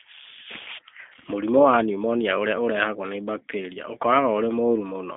Mũrimũ wa pneumonia ũrĩa ũrehagwo nĩ bakteria ũkoragwo ũrĩ mũũru mũno